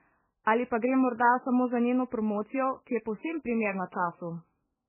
Ali pa gre morda samo za njeno promocijo, ki je povsem primerna času?